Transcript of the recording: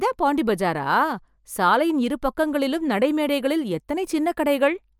இதான் பாண்டி பஜாரா... சாலையின் இரு பக்கங்களிலும் நடைமேடைகளில், எத்தனை சின்ன கடைகள்...